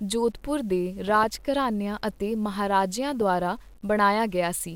ਜੋਧਪੁਰ ਦੇ ਰਾਜਘਰਾਨਿਆਂ ਅਤੇ ਮਹਾਰਾਜਿਆਂ ਦੁਆਰਾ ਬਣਾਇਆ ਗਿਆ ਸੀ।